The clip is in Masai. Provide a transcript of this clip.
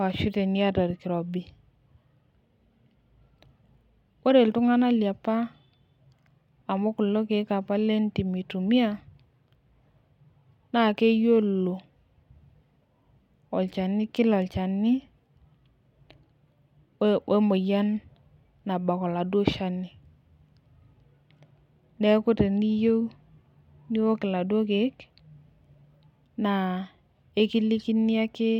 ashu tenieta olkirobi. Ore iltungana liapa amu kulo irkiek apa le intim eitumiya naa keyiolo, keyiolo olchani omoyian nabal iladuo ilchani, neaku teniyeu niwuok iladuo irkiek naa ikilikini ake